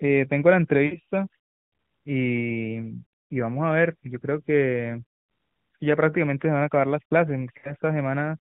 Eh, tengo la entrevista Y, y vamos a ver, yo creo que, es que ya prácticamente se van a acabar las clases, me queda esta semana,